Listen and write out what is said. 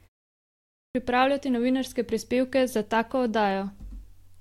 pripravljati novinarske prispevke za tako oddajo?